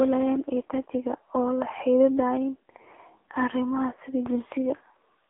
EdTech ee la xidhiidha arrimaha sida jinsiga,